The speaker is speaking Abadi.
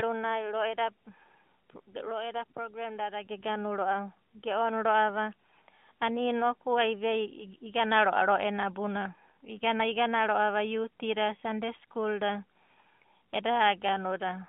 i'ivaruna eda ro'eda program dada ge oni ro'ava, ani noku a'ana ai igana ro'ava ro'ena abunana. Igana, igana ro'a iutida, sandei skul da eda eda